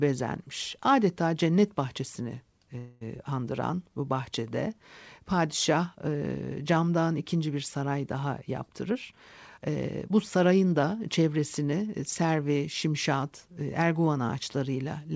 bezenmiş. Adeta cennet bahçesini e, andıran bu bahçede padişah camdan ikinci bir saray daha yaptırır. bu sarayın da çevresini servi, şimşat, e, erguvan ağaçlarıyla,